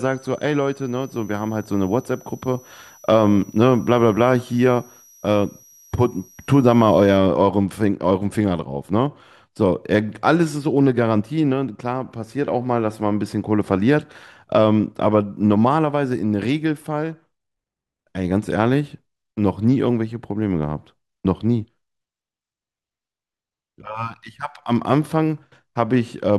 sagt, so, ey Leute, ne, so, wir haben halt so eine WhatsApp-Gruppe, ähm, ne, bla bla bla, hier, äh, put, tut da mal euer, eurem Fing, eurem Finger drauf, ne? So, er, alles ist ohne Garantie, ne? Klar, passiert auch mal, dass man ein bisschen Kohle verliert, ähm, aber normalerweise im Regelfall, ey, ganz ehrlich, noch nie irgendwelche Probleme gehabt. Noch nie. Äh, Ich habe am Anfang habe ich äh,